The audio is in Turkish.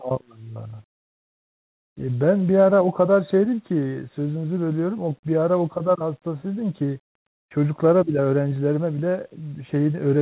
Allah Allah. E, Ben bir ara o kadar şeydim ki sözünüzü bölüyorum. O bir ara o kadar hastasıydım ki çocuklara bile öğrencilerime bile şeyini